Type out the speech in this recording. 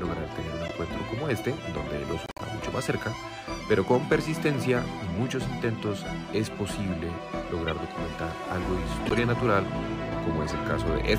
lograr tener un encuentro como este, donde el oso está mucho más cerca, pero con persistencia y muchos intentos es posible lograr documentar algo de historia natural, como es el caso de